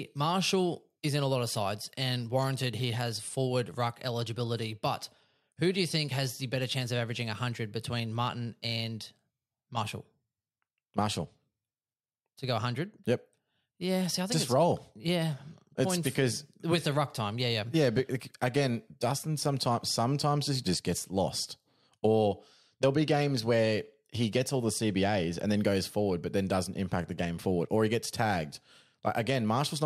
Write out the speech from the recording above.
Marshall is in a lot of sides and warranted. He has forward ruck eligibility, but who do you think has the better chance of averaging hundred between Martin and Marshall? Marshall to go hundred. Yep. Yeah. See, I think just roll. Yeah. It's Point because f- with the ruck time, yeah, yeah, yeah. But again, Dustin sometimes sometimes he just gets lost, or there'll be games where he gets all the CBAs and then goes forward, but then doesn't impact the game forward, or he gets tagged. Like again, Marshall's